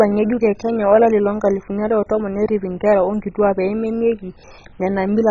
ng'ejuk e kenya e 2010 nerip inkera onkituak pee meimarieki nena mila